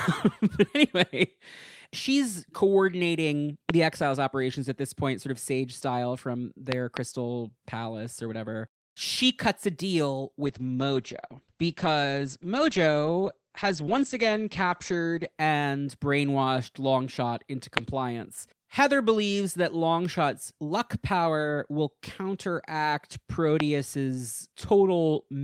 but anyway she's coordinating the exiles operations at this point sort of sage style from their crystal palace or whatever she cuts a deal with Mojo because Mojo has once again captured and brainwashed Longshot into compliance. Heather believes that Longshot's luck power will counteract Proteus's total